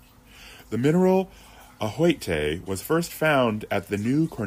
The mineral ajoite was first found at the New